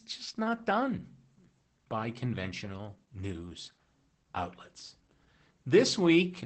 just not done by conventional news outlets. This week,